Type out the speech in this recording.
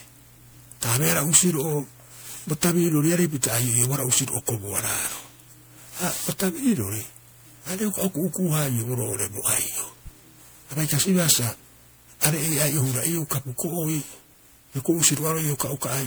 Ta abeehara usiro'o, bo tabiriroriarei pita ai'o'iobohara usiro'o kobuaraaro. Ha bo tabirirori aarei uka o ku'uku'u- haa'ioboroo oo'ore bo ai'o. A bai ksibaa sa are'ei ai'o hura'iou kapuko'oi hioko'i usiro'oaro ioka uka